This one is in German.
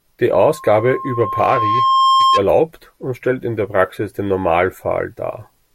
Die Ausgabe "über pari" ist erlaubt und stellt in der Praxis den Normalfall dar.